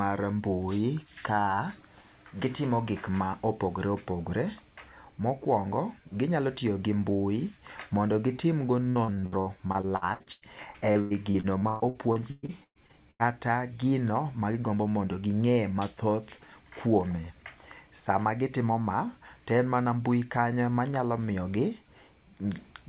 mar mbui ka gitimo gik ma opogore opogore. Mokuongo, ginyalo tiyo gi mbui mondo gitim go nonro malach ewi gino ma opuonj gi kata gino ma gigombo mondo ging'e mathoth kuome. Sama gitimo ma to en mana mbui kanyo ema nyalo miyogi